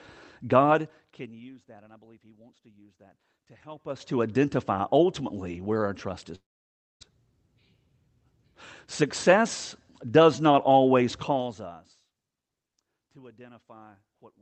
God can use that, and I believe He wants to use that to help us to identify ultimately where our trust is Success does not always cause us to identify what